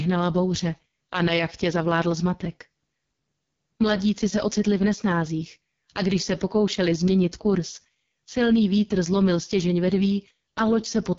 přihnala bouře a na jachtě zavládl zmatek. Mladíci se ocitli v nesnázích a když se pokoušeli změnit kurz – Silný vítr zlomil stěžeň vedví a loď se